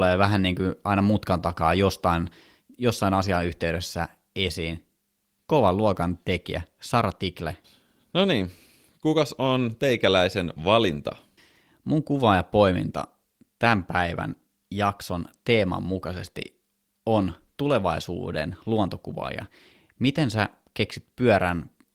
tulee vähän niin kuin aina mutkan takaa jostain, jossain asian yhteydessä esiin. Kovan luokan tekijä, Sara Tikle. No niin, kukas on teikäläisen valinta? Mun kuva ja poiminta tämän päivän jakson teeman mukaisesti on tulevaisuuden luontokuvaaja. miten sä keksit pyörän